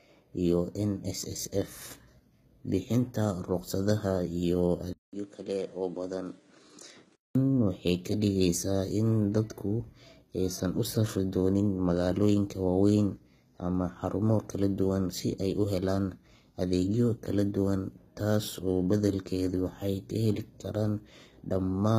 iyo NSSF, bixinta rukhsadaha, iyo adeegyo kale oo badan. Tan waxay ka dhigaysaa in dadku aysan u safri doonin magaalooyin waaweyn ama xarumo kala duwan si ay u helaan adeegyo kala duwan, taas beddelkeeda waxay ka heli karaan dhammaan